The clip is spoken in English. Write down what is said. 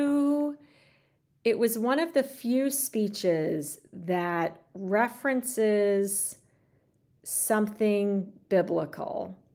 it was one of the few speeches that references something biblical